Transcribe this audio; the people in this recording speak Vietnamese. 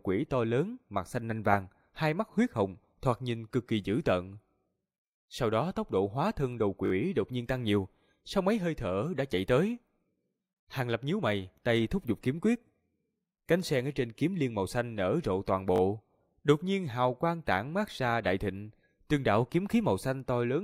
quỷ to lớn, mặt xanh nanh vàng, hai mắt huyết hồng, thoạt nhìn cực kỳ dữ tợn. Sau đó tốc độ hóa thân đầu quỷ đột nhiên tăng nhiều, sau mấy hơi thở đã chạy tới. Hàng lập nhíu mày, tay thúc giục kiếm quyết. Cánh sen ở trên kiếm liên màu xanh nở rộ toàn bộ. Đột nhiên hào quang tản mát ra đại thịnh, từng đạo kiếm khí màu xanh to lớn